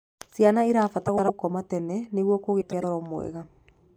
Ciana irabatara gukoma tene nĩguo kugia toro mwega